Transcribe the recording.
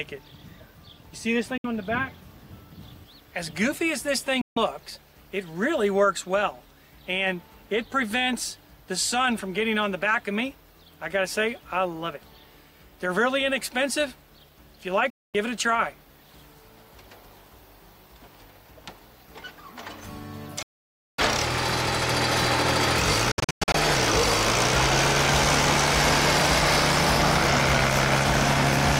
it. You see this thing on the back? As goofy as this thing looks, it really works well. And it prevents the sun from getting on the back of me. I gotta say, I love it. They're really inexpensive. If you like give it a try.